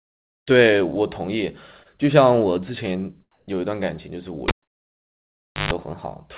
对，我同意。就像我之前有一段感情，就是我都很好，突